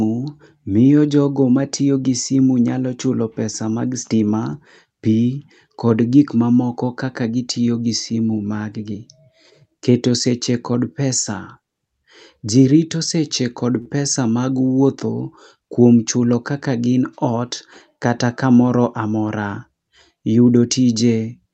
miyo jogo matiyo gi simu nyalo chulo pesa mag stima, pi kod gik mamoko kaka gitiyo gi simu mag gi. Keto seche kod pesa. Ji rito seche kod pesa mag wuotho, kuom chulo kaka gin ot, kata kamoro amora. Yudo tije.